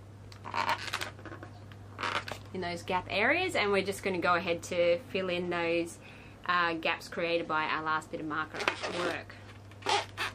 in those gap areas and we're just going to go ahead to fill in those uh, gaps created by our last bit of marker work.